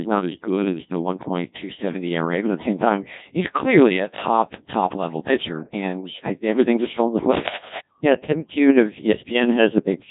is not as good as the 1.27 ERA, but at the same time, he's clearly a top, top level pitcher. And I, everything just fell into place. Yeah, Tim Keown of ESPN has a big